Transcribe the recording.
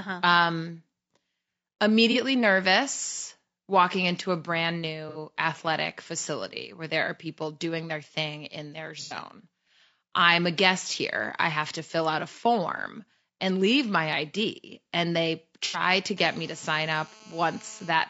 Uh-huh. Um, immediately nervous walking into a brand new athletic facility where there are people doing their thing in their zone. I'm a guest here. I have to fill out a form and leave my ID. And they try to get me to sign up once that